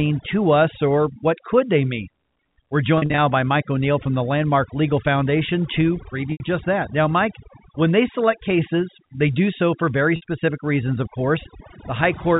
mean to us, or what could they mean? We're joined now by Mike O'Neil from the Landmark Legal Foundation to preview just that. Now, Mike, when they select cases, they do so for very specific reasons, of course. The High Court